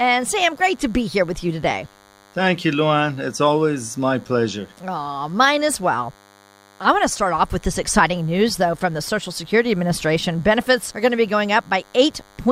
And Sam, great to be here with you today. Thank you, Luann. It's always my pleasure. Oh, mine as well. I want to start off with this exciting news, though, from the Social Security Administration. Benefits are going to be going up by